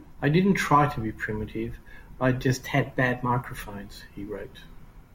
"I didn't try to be primitive, I just had bad microphones", he wrote.